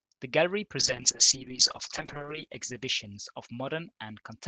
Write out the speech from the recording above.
The gallery presents a series of temporary exhibitions of modern and